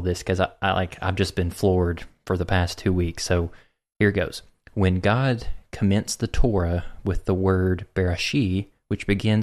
this because I, I like I've just been floored for the past two weeks. So here goes. When God commenced the Torah with the word Bereshi, which begins